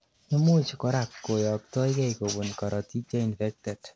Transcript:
imuch korak koyoktokei kobun karotik cheinfected